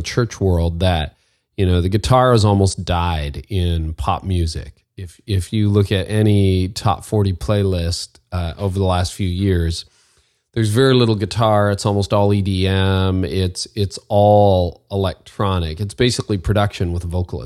church world that you know, the guitar has almost died in pop music. If if you look at any top forty playlist uh, over the last few years, there's very little guitar. It's almost all EDM. It's it's all electronic. It's basically production with a vocalist